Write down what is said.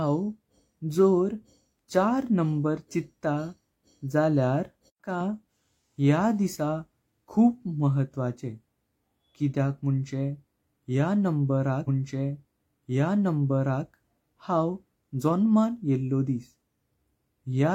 हांव जोर चार नंबर चिट्टा झाल्यार माका ह्या दिसा खुब म्हत्वाचें किद्याक मुणचें ह्या नंबराक हांव जॉनमन येलो दिस ह्याच